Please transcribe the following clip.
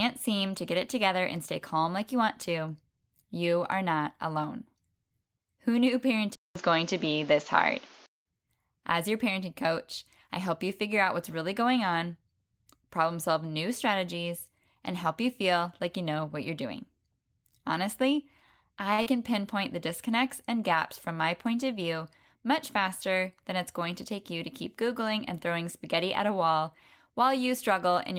seem to get it together and stay calm like you want to, you are not alone. Who knew parenting was going to be this hard? As your parenting coach, I help you figure out what's really going on, problem solve new strategies, and help you feel like you know what you're doing. Honestly, I can pinpoint the disconnects and gaps from my point of view much faster than it's going to take you to keep Googling and throwing spaghetti at a wall while you struggle and